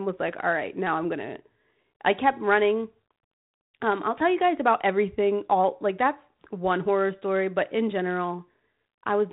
was like, all right, now I'm going to. I kept running. Um, I'll tell you guys about everything, all like that's one horror story, but in general, I was